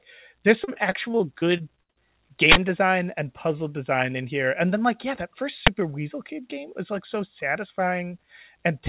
there's some actual good game design and puzzle design in here and then like yeah that first super weasel kid game was like so satisfying and